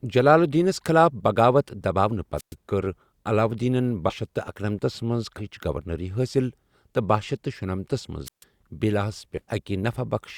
جلال الدینَس خٕلاف بغاوت دباونہٕ پتہٕ، کٔر علاؤالدینن بَہہ شیتھ اکَنمتھس منٛز ہٕچ گورنری حٲصِل تہٕ بَہہ شیتھ شُنمنتھس منٛزبھیلساہَس پٮ۪ٹھ اکہِ نفع بخش